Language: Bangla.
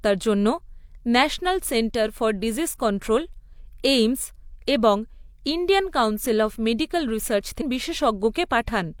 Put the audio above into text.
জন্য national centre for disease control, AIIMS এবং Indian council of medical research বিশেষজ্ঞকে Pathaan.